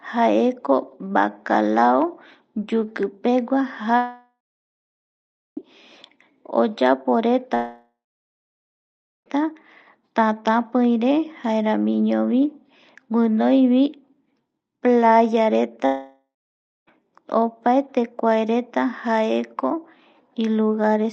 jaeko bacalao yukipegua jare oyaporeta tatapiire jaeramiñovi guinoi playareta opaete kuaereta jaeko i lugares